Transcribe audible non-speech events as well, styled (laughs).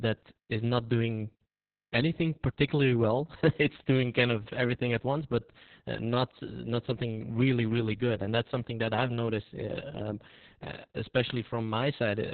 that is not doing anything particularly well. (laughs) it's doing kind of everything at once, but uh, not not something really really good. And that's something that I've noticed, uh, um, uh, especially from my side. Uh,